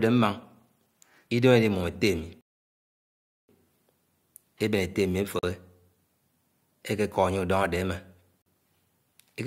àdẽ mma idẽm alimum ette amí eben ette ami efehẽ ekékók anye ùdóugó adé emã.